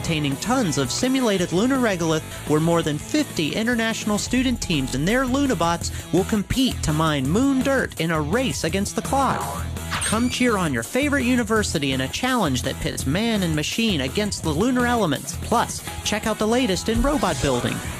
containing tons of simulated lunar regolith where more than 50 international student teams and their lunabots will compete to mine moon dirt in a race against the clock. Come cheer on your favorite university in a challenge that pits man and machine against the lunar elements. Plus, check out the latest in robot building,